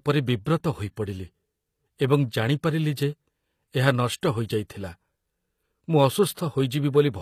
ପରେ ବିବ୍ରତ ହୋଇପଡ଼ିଲି ଏବଂ ଜାଣିପାରିଲି ଯେ ଏହା ନଷ୍ଟ ହୋଇଯାଇଥିଲା। ମୁଁ ଅସୁସ୍ଥ ହୋଇଯିବି ବୋଲି